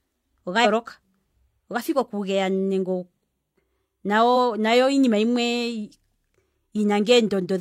oga yooloka, ogafa ike okugeya nako, nayo iinima yimwe yina ngaa eendondo